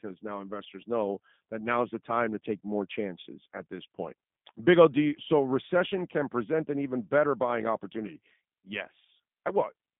because now investors know that now is the time to take more chances at this point. Big O D. So recession can present an even better buying opportunity. Yes. Uh, well,